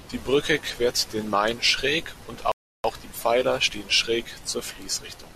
Die Brücke quert den Main schräg und auch die Pfeiler stehen schräg zur Fließrichtung.